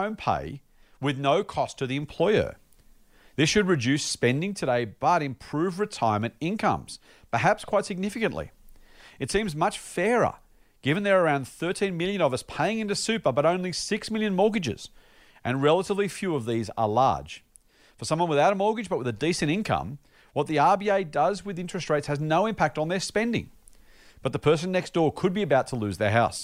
home pay with no cost to the employer. This should reduce spending today but improve retirement incomes, perhaps quite significantly. It seems much fairer, given there are around 13 million of us paying into super but only 6 million mortgages, and relatively few of these are large. For someone without a mortgage but with a decent income, what the RBA does with interest rates has no impact on their spending. But the person next door could be about to lose their house.